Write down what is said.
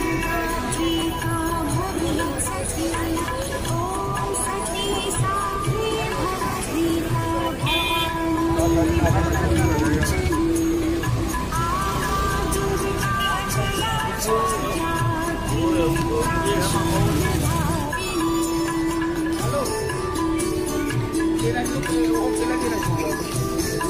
Thank you. बस